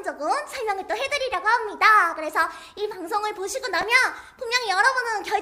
조금조금 설명을 또 해드리려고 합니다. 그래서 이 방송을 보시고 나면 분명히 여러분은